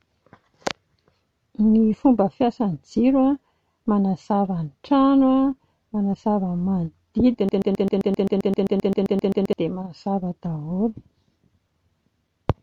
Ny fomba fiasan'ny jiro a, manazava ny trano a, manazava ny manodidina, dia mazava daholo